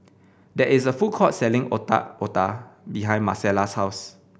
there is a food court selling Otak Otak behind Marcella's house